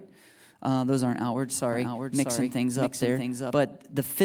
Uh, those aren't outward, sorry, mixing things up there. But the